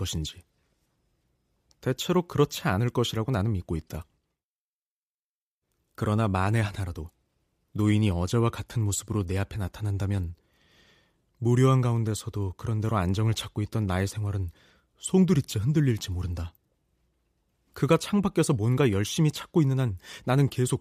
것인지. 대체로 그렇지 않을 것이라고 나는 믿고 있다. 그러나 만에 하나라도 노인이 어제와 같은 모습으로 내 앞에 나타난다면 무료한 가운데서도 그런대로 안정을 찾고 있던 나의 생활은 송두리째 흔들릴지 모른다. 그가 창밖에서 뭔가 열심히 찾고 있는 한 나는 계속